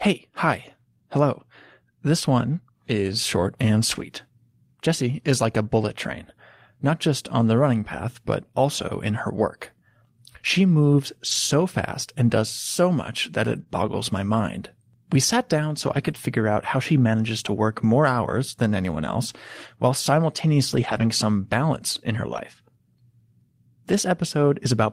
Hey, hi, hello. This one is short and sweet. Jessie is like a bullet train, not just on the running path, but also in her work. She moves so fast and does so much that it boggles my mind. We sat down so I could figure out how she manages to work more hours than anyone else while simultaneously having some balance in her life. This episode is about